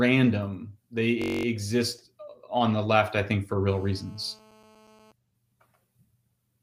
random. They exist on the left, I think, for real reasons.